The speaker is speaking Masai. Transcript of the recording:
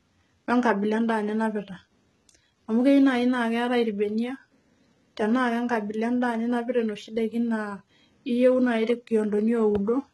wenkabila endaa ninapita. Amu keyiou naai naa keetae irbeniak, tenaa kenkabila endaa ninapita inoshi daikin naa iyieu naai irkiondoni oudo